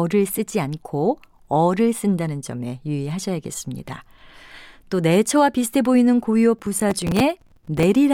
열을 쓰지 않고 어를 쓴다는 점에 유의하셔야겠습니다. 또 내처와 비슷해 보이는 고유어 부사 중에 내리라는